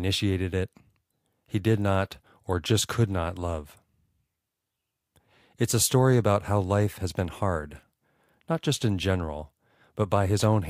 initiated it, he did not or just could not love. It's a story about how life has been hard, not just in general, but by his own